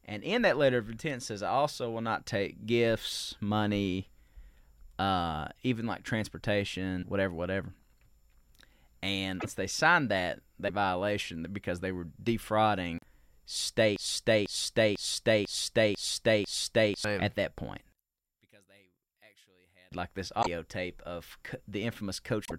And in that letter of intent says, I also will not take gifts, money, uh, even like transportation, whatever, whatever. And once they signed that, they violation because they were defrauding state right. At that point, because they actually had like this audio tape of co- the infamous coach number